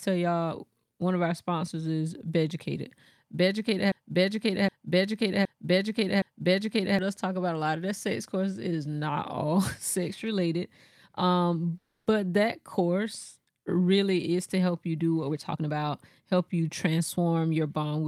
tell y'all one of our sponsors is Beducated. Educated. Be has us talk about a lot of that sex courses. It is not all sex related. Um, but that course really is to help you do what we're talking about help you transform your bond